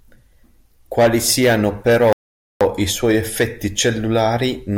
Quali siano però i suoi effetti cellulari